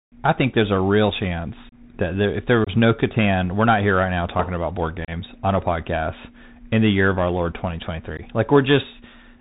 I think there's a real chance that there, if there was no Catan, we're not here right now talking about board games on a podcast in the year of our Lord 2023. Like we're just,